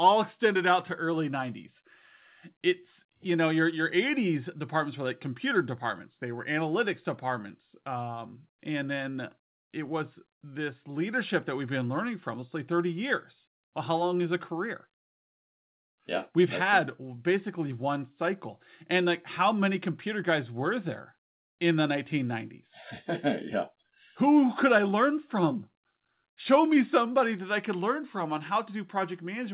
I'll extend it out to early 90s. It's you know your your 80s departments were like computer departments. They were analytics departments, um, and then it was this leadership that we've been learning from. Let's say 30 years. Well, how long is a career? Yeah, we've had true. basically one cycle, and like how many computer guys were there in the 1990s? yeah, who could I learn from? show me somebody that I could learn from on how to do project management